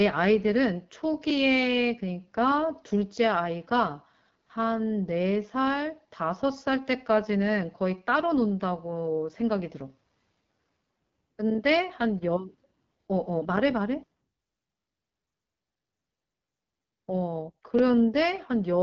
아이들은 초기에, 그러니까 둘째 아이가 한 네살 다섯 살 때까지는 거의 따로 논다고 생각이 들어. 근데 한 여, 어, 어, 말해, 말해. 어, 그런데 한